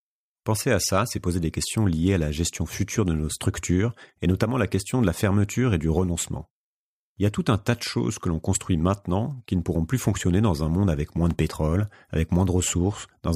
Penser à ça, c'est poser des questions liées à la gestion future de nos structures, et notamment la question de la fermeture et du renoncement. Il y a tout un tas de choses que l'on construit maintenant qui ne pourront plus fonctionner dans un monde avec moins de pétrole, avec moins de ressources, dans